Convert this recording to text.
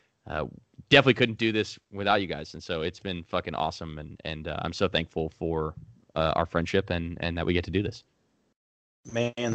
uh, definitely couldn't do this without you guys, and so it's been fucking awesome. And and uh, I'm so thankful for uh, our friendship and and that we get to do this. Man, the